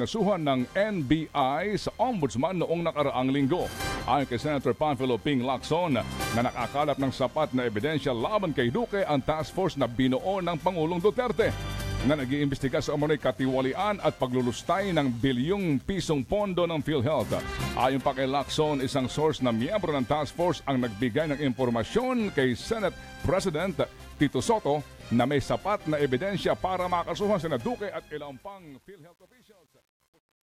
kinasuhan ng NBI sa Ombudsman noong nakaraang linggo. Ayon kay Senator Panfilo Ping Lacson na nakakalap ng sapat na ebidensya laban kay Duque ang task force na binuo ng Pangulong Duterte na nag-iimbestiga sa umunay katiwalian at paglulustay ng bilyong pisong pondo ng PhilHealth. Ayon pa kay Lacson, isang source na miyembro ng task force ang nagbigay ng impormasyon kay Senate President Tito Soto na may sapat na ebidensya para makasuhan si Duque at ilang pang PhilHealth officials. Posiblyan